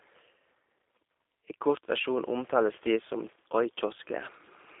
I kort versjon omtales de som oi-kiosker.